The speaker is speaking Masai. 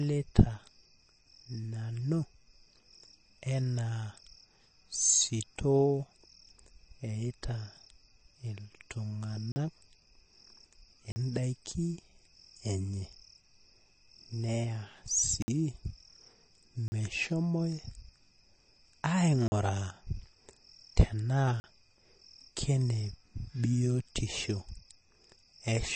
nanu anaa sitoo eyaita iltunganak indaiki enye neya sii meshomoe aingura tenaa kene biotisho